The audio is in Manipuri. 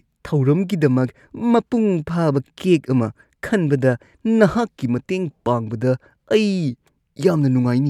ꯊꯧꯔꯝꯒꯤꯗꯃꯛ ꯃꯄꯨꯡ ꯐꯥꯕ ꯀꯦꯛ ꯑꯃ ꯈꯟꯕꯗ ꯅꯍꯥꯛꯀꯤ ꯃꯇꯦꯡ ꯄꯥꯡꯕꯗ ꯑꯩ ꯌꯥꯝꯅ ꯅꯨꯡꯉꯥꯏꯅꯤ꯫